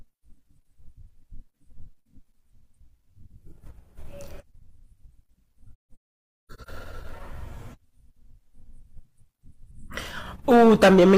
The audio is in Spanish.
Uh, también me